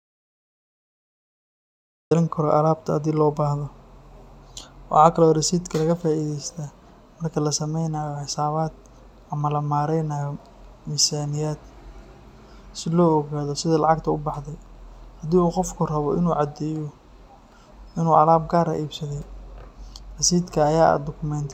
beddelan karo alaabta haddii loo baahdo. Waxaa kale oo rasiidhka laga faa’iidaystaa marka la samaynayo xisaabaad ama la maaraynayo miisaaniyad, si loo ogaado sida lacagtu u baxday. Haddii uu qofku rabo in uu caddeeyo in uu alaab gaar ah iibsaday, rasiidhka ayaa ah dukumiinti